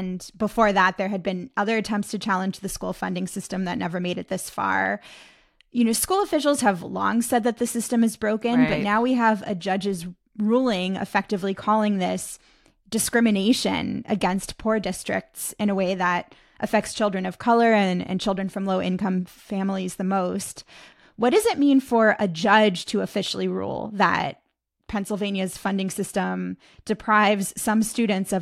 And before that, there had been other attempts to challenge the school funding system that never made it this far. You know, school officials have long said that the system is broken, right. but now we have a judge's ruling effectively calling this discrimination against poor districts in a way that affects children of color and, and children from low income families the most. What does it mean for a judge to officially rule that Pennsylvania's funding system deprives some students of